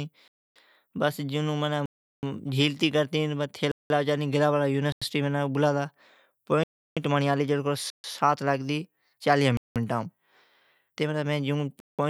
جھیلتین مین گلا بولا یونیسٹی، مانجی پوائینٹ آلی جھڑوکر سات چالیھان بر، چڑھلا پوائینٹی